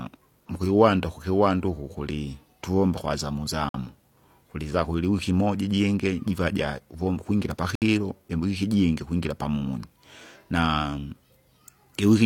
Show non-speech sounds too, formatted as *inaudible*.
mukiwanda kukiwanda uko kuli- tuvomba kwa zamu zamu, kulizako iliwiki moja ijingi, jiva ja- uvomba ukwingira pakilo imbikike ijingi kwingira pamunyi. *noise* Na *noise* ikiwiki